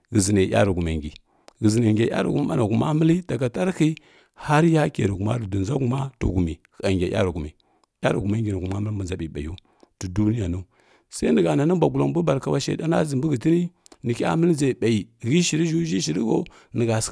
ghəʒi ne yaruhuma ngi shəʒi na nga yaruhumi mba nihuma məli daga tdarhi har yake nihuma rudunʒahuma ti humi hənga yərihumi, yazuhuman ngi ni huma nʒambi nʒa ɓiɓuiyu ti duniyanau. Sai nihə nani bulagula mbui baakaula shedan a gimbi hətini nihə məli nʒe ɓayi həi shiri hə ʒhəi shiri hau nihə sikhə